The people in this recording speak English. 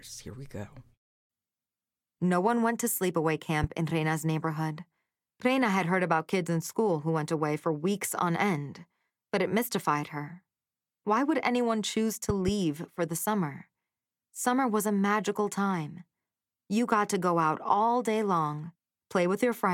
Here we go. No one went to sleepaway camp in Reina's neighborhood. Reina had heard about kids in school who went away for weeks on end, but it mystified her. Why would anyone choose to leave for the summer? Summer was a magical time. You got to go out all day long, play with your